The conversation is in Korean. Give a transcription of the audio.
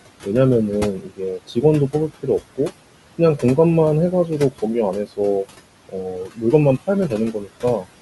왜냐면은 이게 직원도 뽑을 필요 없고 그냥 공간만 해가지고 거기 안에서 어, 물건만 팔면 되는 거니까